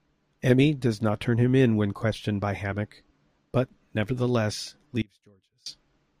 Emmy does not turn him in when questioned by Hammock, but nevertheless leaves